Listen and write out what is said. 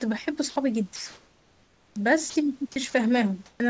بحب صحابي جدا بس ما كنتش فاهماهم